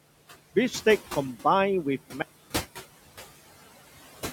beef steak combined with